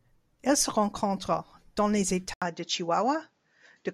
Elle se rencontre dans les États de Chihuahua, de